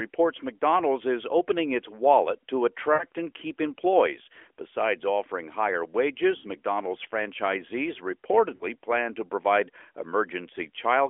reports McDonald's is opening its wallet to attract and keep employees. Besides offering higher wages, McDonald's franchisees reportedly plan to provide emergency child